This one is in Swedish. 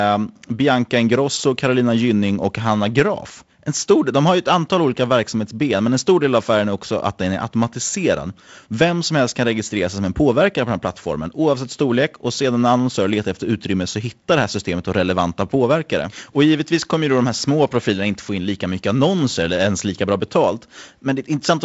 Bianca Ingrosso, Carolina Gynning och Hanna Graf en stor, de har ju ett antal olika verksamhetsben, men en stor del av affären är också att den är automatiserad. Vem som helst kan registrera sig som en påverkare på den här plattformen, oavsett storlek. Och sedan när annonsörer letar efter utrymme så hittar det här systemet och relevanta påverkare. Och givetvis kommer ju då de här små profilerna inte få in lika mycket annonser eller ens lika bra betalt. Men det är ett intressant